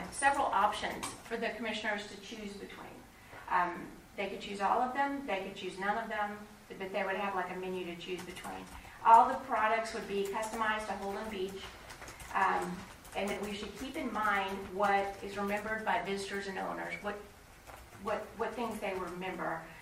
several options for the commissioners to choose between. Um, they could choose all of them, they could choose none of them, but they would have like a menu to choose between. All the products would be customized to Holden Beach um, and that we should keep in mind what is remembered by visitors and owners, what, what, what things they remember,